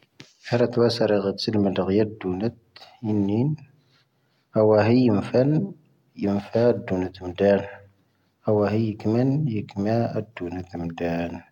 ʻʻɪⵔⴻⵜ ⵡⴰ ʻⴰⵙⴰⵔⴻ ʻⴰⵇⴻⵜ ⵙⵉⵍⵎⴻ ʻⴰⵇⵢⴻⵜ ⴷⵡⵏⴻⵜ ʻⵉⵏⵏⵉⵏ. ʻⴰⵡⴰⵀⵉ ⵉⵎ ʻⴼⴻⵍⵎ ʻⵉʻⵎⴼāⴷ ⴷⵡⵏⴻⵜ ʻⵎⴷāⵍ. ʻⴰⵡⴰⵀⵉ ⵉⵇⵎⴻⵏ ⵉⵇⵎāⴷ ⴷⵡⵏⴻⵜ ʻⵎⴷāⵍ.